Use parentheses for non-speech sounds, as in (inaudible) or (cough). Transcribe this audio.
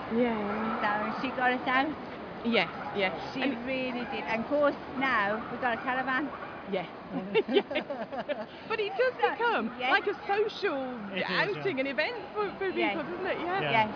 Yeah. So she got us out. Yes, yes, She and really did. And of course, now we've got a caravan. Yes. (laughs) yes. But it does so, become yes. like a social outing, yeah. an event for, for people, yes. doesn't it? Yeah. Yeah. yeah.